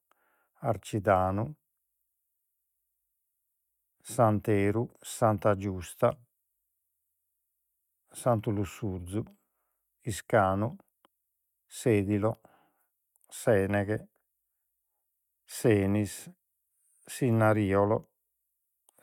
Arcidanu Santeru Santa Justa Santu Lussurzu Iscanu Sedilo Seneghe Senis Sinnariolo